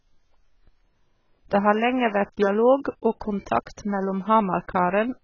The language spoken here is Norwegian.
Det har lenge vært dialog og kontakt mellom Hamar-karen